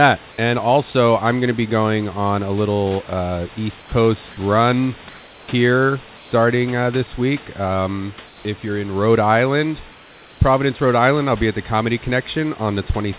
that. And also, I'm going to be going on a little uh, East Coast run here starting uh, this week. Um, if you're in Rhode Island, Providence, Rhode Island, I'll be at the Comedy Connection on the 23rd.